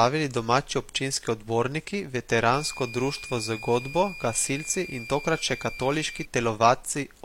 postavili domači občinski odborniki, veteransko društvo z godbo, gasilci in tokrat še katoliški telovadci